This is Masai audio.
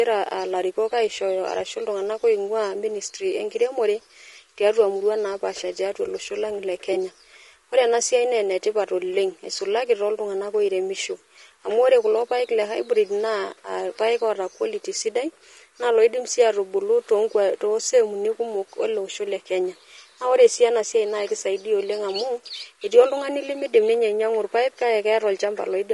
ogira uh larikok aishooyo arashu iltung'anak oing'ua ministry enkiremore tiatua murua napaasha tiatua olosho lang le kenya ore ena siai naa enetipat oleng isulaki toltung'anak oiremisho amu ore kulo payek le hybrid naa uh irpayek oota quality sidai naa loidim sii atubulu tonkua toseemuni kumok ele osho le kenya naa ore sii ena siai naa kisaidia oleng amu etii oltung'ani limidim ninye ainyiang'u irpayek kake keeta olchamba oidim